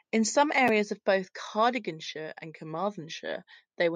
In some areas of both Cardiganshire and Carmarthenshire they were